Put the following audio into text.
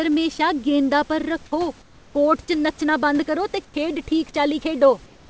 म्हेशा गेंदा पर रक्खो ! कोर्ट च नच्चना बंद करो ते खेढ ठीक चाल्ली खेढो।